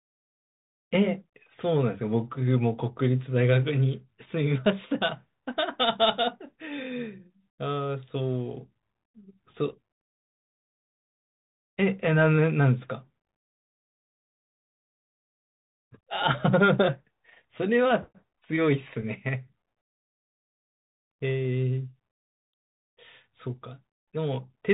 え、そうなんですよ。僕も国立大学に住みました。ああ、そう、そう。え、え、なん、ななんですかあーそれは強いっすね。えーそうか。でも、